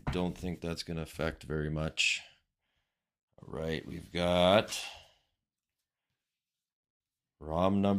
don't think that's going to affect very much. All right, we've got ROM number